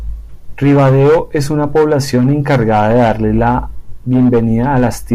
Ribadeo es la población encargada de darle la bienvenida a las